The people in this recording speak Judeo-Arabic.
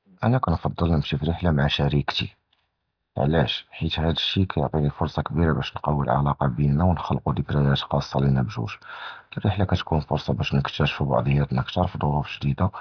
אִנַא קִנְפַדַּל נִמְשִי פְרְחְלָה מַע שַרְכְּתִי, עַלַאש? חִית הַד שִי קִתְּעַטִּי פְרְסָה כְבִּירָה בַּאש נְקַוִּי אִל-עְלַאקָה בֵּינָא וְנַחְלֻק זִכְרִיַאת חֻסּוּסִיָה לִינָא בְּזוּג. אִל-רַחְלָה קִתְּכּוּן פְרְסָה בַּאש נִקְתַּשְּפ בְּעַצְמֵינָא כְתְּר פִי דְ'רֻוף גְ'דִידָה,